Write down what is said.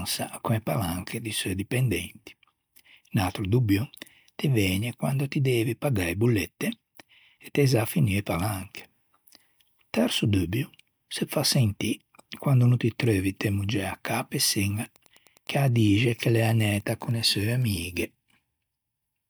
co-e palanche di seu dipendenti. Un atro dubio te vëgne quande ti devi pagâ e bollette e t'æ za finio e palanche. O terso dubio se fa sentî quande no ti treuvi teu moggê à cà pe çeña che a dixe che l'é anæta con e seu amighe.